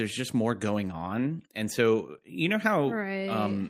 there's just more going on. And so you know how um, right. um,